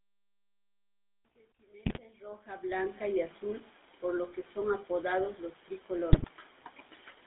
Su vestimenta es roja, blanca y azul, por lo que son apodados los "tricolores".